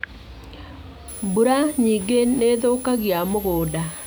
Mbura nyingĩ nĩ thũkagia mũgũnda